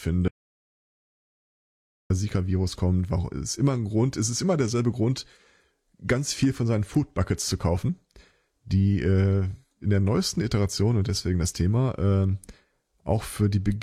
stattfindet der Zika-Virus kommt, warum, ist immer ein Grund, es ist immer derselbe Grund, ganz viel von seinen Food Buckets zu kaufen, die äh, in der neuesten Iteration und deswegen das Thema äh, auch für die